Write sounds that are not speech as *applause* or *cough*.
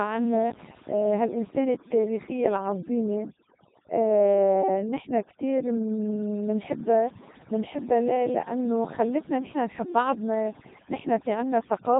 عنّا هالإنسانة التاريخيّة العظيمة *hesitation* نحن كتير منحبّا منحبّا لي؟ لإنّو خلّتنا نحن نحب بعضنا نحن في عِنّا ثقافة،